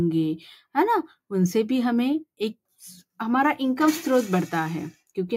होंगे है ना उनसे भी हमें एक हमारा इनकम स्रोत बढ़ता है क्योंकि